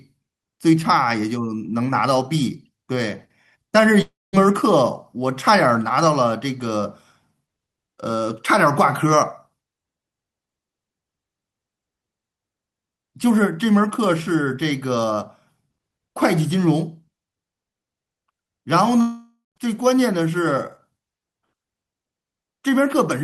最差也就能拿到 B。对，但是门儿课我差点儿拿到了这个，呃，差点儿挂科儿就是这门儿课是这个会计金融。然后最关键的是。这门课本